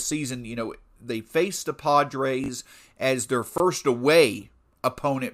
season, you know, they faced the Padres as their first away opponent